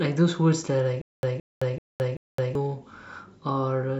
like those words that are like new or